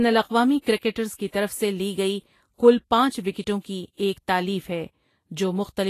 الاقوامی کرکٹرز کی طرف سے لی گئی کل پانچ وکٹوں کی ایک تالیف ہے جو مختلف